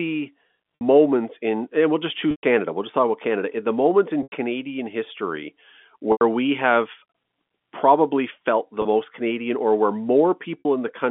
the moments in, and we'll just choose Canada. We'll just talk about Canada. The moments in Canadian history where we have probably felt the most Canadian, or where more people in the